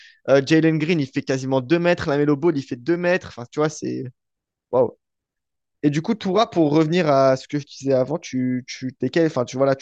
euh, Jalen Green, il fait quasiment 2 mètres, Lamelo Ball, il fait 2 mètres, enfin tu vois, c'est... Waouh. Et du coup, Toura, pour revenir à ce que je disais avant, tu, tu, t'es quel- enfin, tu, voilà,